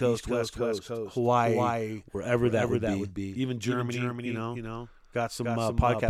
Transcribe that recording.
East Coast, West Coast, Hawaii, wherever that would be, even Germany. You know, got some uh,